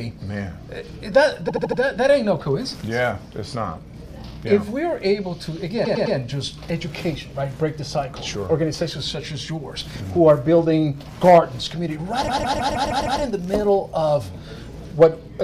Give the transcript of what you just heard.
Man, uh, that, that that ain't no coincidence. Yeah, it's not. Yeah. If we are able to, again, just education, right, break the cycle. Sure. Organizations such as yours, mm who are building gardens, community, right in the middle of what